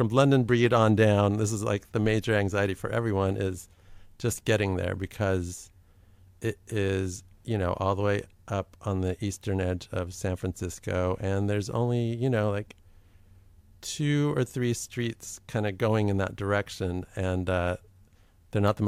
London Breed on down. This is like the major anxiety for everyone is just getting there because it is you know, all the way up on the eastern edge of San Francisco. And there's only, you know, like two or three streets kind of going in that direction. And uh, they're not the